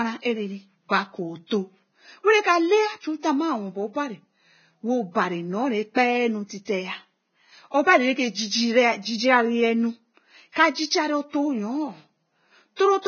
kparan areni bee aka otóó were ke lia chudan á wen boi obari wey obari nor re kparana tite ye, obari re ke gigaria nu agigare nu or toro